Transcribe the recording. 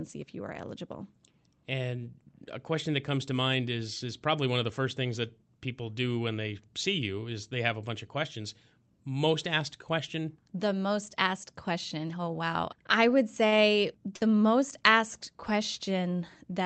and see if you are eligible. And a question that comes to mind is is probably one of the first things that people do when they see you is they have a bunch of questions. Most asked question? The most asked question. Oh, wow. I would say the most asked question that